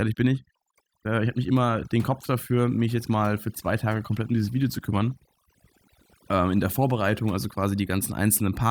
ehrlich bin ich. Äh, ich habe mich immer den Kopf dafür, mich jetzt mal für zwei Tage komplett um dieses Video zu kümmern. Ähm, in der Vorbereitung, also quasi die ganzen einzelnen Parts